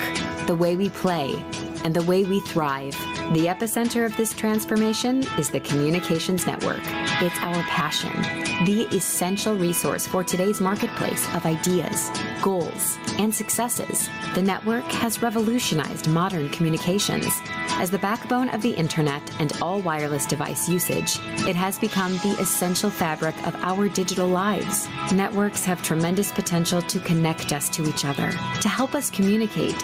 the way we play, and the way we thrive. The epicenter of this transformation is the Communications Network. It's our passion, the essential resource for today's marketplace of ideas, goals, and successes the network has revolutionized modern communications. As the backbone of the internet and all wireless device usage, it has become the essential fabric of our digital lives. Networks have tremendous potential to connect us to each other, to help us communicate